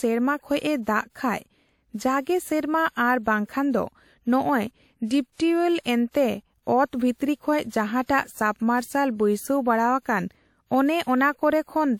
ᱥᱮᱨᱢᱟᱠᱷᱚᱡ ᱮ ᱫᱟᱠ ᱠᱷᱟᱡ ᱡᱟᱜᱮ ᱥᱮᱨᱢᱟ ᱟᱨ ᱵᱟᱝᱠᱷᱟᱡ ᱫᱚ ᱱᱚᱜᱚᱭ ᱰᱤᱯᱴᱤᱣᱮᱞ ᱮᱱᱛᱮ ᱚᱛ ᱵᱷᱤᱛᱨᱤᱠᱷᱚᱡ ᱡᱟᱦᱟᱸᱴᱟᱜ ᱥᱟᱵᱢᱟᱨᱥᱟᱞ ᱵᱟᱹᱭᱥᱟᱹᱣ ᱵᱟᱲᱟᱣᱟᱠᱟᱱ ᱚᱱᱮ ᱚᱱᱟ ᱠᱚᱨᱮ ᱠᱷᱚᱱ